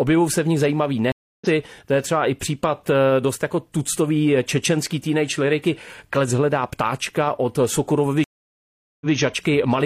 objevují se v nich zajímaví neherci, to je třeba i případ eh, dost jako tuctový čečenský teenage liriky Klec hledá ptáčka od Sokurovovy žačky Maliky